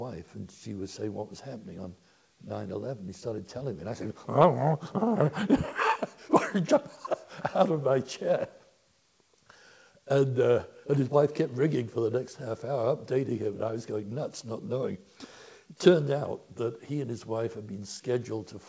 wife, and she was saying what was happening on 9/11. He started telling me, and I said, oh, oh, oh, "What?" jump out of my chair. And, uh, and his wife kept ringing for the next half hour, updating him, and I was going nuts, not knowing. It turned out that he and his wife had been scheduled to